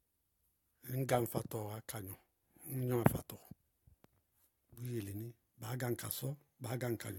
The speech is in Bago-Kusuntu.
ŋñgáŋ fátɔɔwá ka gnɔ. Ñ gnɔwá fátɔ bʋʋ yele nɩ. Baá gáŋ ka sɔ, baá gáŋ ka gnɔ.